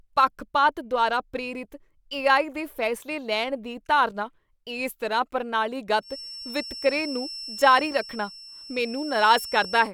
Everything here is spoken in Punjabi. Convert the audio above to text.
ਪੱਖਪਾਤ ਦੁਆਰਾ ਪ੍ਰੇਰਿਤ ਏਆਈ ਦੇ ਫੈਸਲੇ ਲੈਣ ਦੀ ਧਾਰਨਾ, ਇਸ ਤਰ੍ਹਾਂ ਪ੍ਰਣਾਲੀਗਤ ਵਿਤਕਰੇ ਨੂੰ ਜਾਰੀ ਰੱਖਣਾ, ਮੈਨੂੰ ਨਾਰਾਜ਼ ਕਰਦਾ ਹੈ।